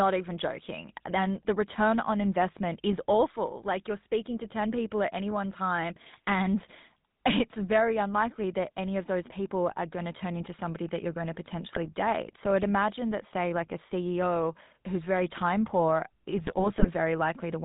not even joking. And the return on investment is awful. Like, you're speaking to 10 people at any one time, and it's very unlikely that any of those people are going to turn into somebody that you're going to potentially date. So I'd imagine that, say, like a CEO who's very time poor, is also very likely to